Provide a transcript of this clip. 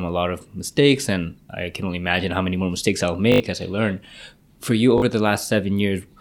a lot of mistakes, and I can only imagine how many more mistakes I'll make as I learn. For you, over the last seven years,